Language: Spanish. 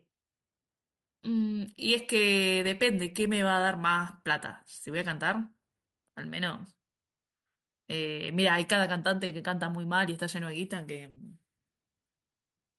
mm, y es que depende, ¿qué me va a dar más plata? Si voy a cantar, al menos. Eh, mira, hay cada cantante que canta muy mal y está lleno de guita que,